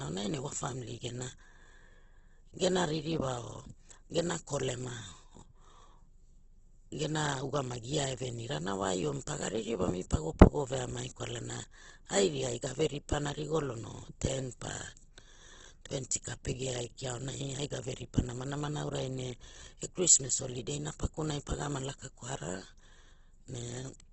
aonai ne wa famili gena, gena ririwa or gena kolema or gena ugamagi ia e veniarana ai omi paga ririwamu pago pogo veamai kwalana ai ria gave ripana rigolo ne ten pa twenti ka pege aiki aonai ai gave ripa namanama aurai ne eh krismas holiday na pakunai pagama laka kwara ne